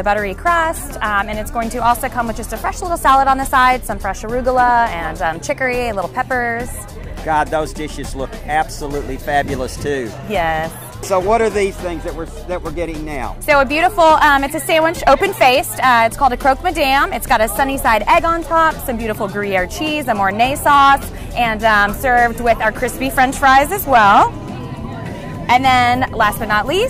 a buttery crust, um, and it's going to also come with just a fresh little salad on the side, some fresh arugula and um, chicory, little peppers. God, those dishes look absolutely fabulous too. Yes. So what are these things that we're that we're getting now? So a beautiful, um, it's a sandwich, open faced. Uh, it's called a croque madame. It's got a sunny side egg on top, some beautiful Gruyere cheese, a Mornay sauce, and um, served with our crispy french fries as well. And then last but not